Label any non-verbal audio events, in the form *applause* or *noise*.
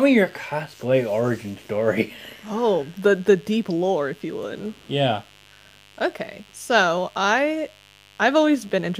me your cosplay origin story. *laughs* Oh, the the deep lore, if you would. Yeah. Okay, so I I've always been